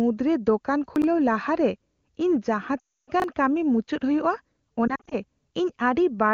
ᱢᱩᱫᱽᱨᱮ ᱫᱳᱠᱟᱱ ᱠᱷᱩᱞᱟᱹᱣ ᱞᱟᱦᱟᱨᱮ ᱤᱧ ᱡᱟᱦᱟᱸ ᱜᱟᱱ ᱠᱟᱹᱢᱤ ᱢᱩᱪᱟᱹᱫ ᱦᱩᱭᱩᱜᱼᱟ, ᱚᱱᱟ ᱛᱮ ᱤᱧ ᱟᱹᱰᱤ